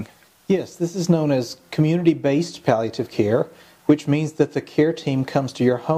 Yes, this is known as community based palliative care, which means that the care team comes to your home